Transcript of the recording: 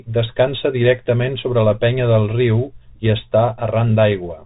descansa directament sobre la penya del riu i està arran d'aigua.